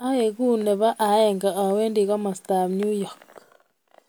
Yegu nebo aeng awendi komastab Newyork